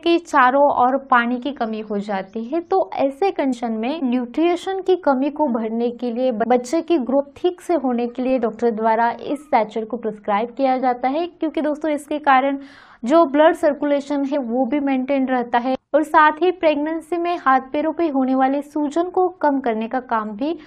की चारों और पानी की कमी हो जाती है तो ऐसे कंडीशन में न्यूट्रिशन की कमी को भरने के लिए बच्चे की ग्रोथ ठीक से होने के लिए डॉक्टर द्वारा इस सैचर को प्रिस्क्राइब किया जाता है क्योंकि दोस्तों इसके कारण जो ब्लड सर्कुलेशन है वो भी मेंटेन रहता है और साथ ही प्रेगनेंसी में हाथ पैरों पे होने वाले सूजन को कम करने का काम भी